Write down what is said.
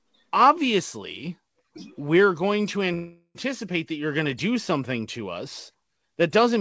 Obviously, we're going to anticipate that you're going to do something to us. That doesn't